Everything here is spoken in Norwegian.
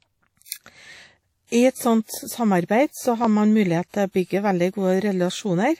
I et sånt samarbeid så har man mulighet til å bygge veldig gode relasjoner.